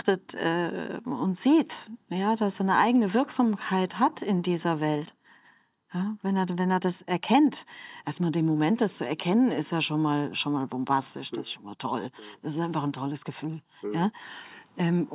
äh, und sieht, ja, dass er eine eigene Wirksamkeit hat in dieser Welt, ja, wenn, er, wenn er das erkennt, erstmal den Moment, das zu erkennen, ist ja schon mal, schon mal bombastisch, das ist schon mal toll. Das ist einfach ein tolles Gefühl. Ja ähm,